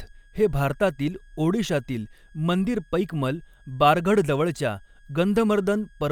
हे भारतातील ओडिशातील मंदिर पैकमल, बारगढजवळच्या गंधमर्दन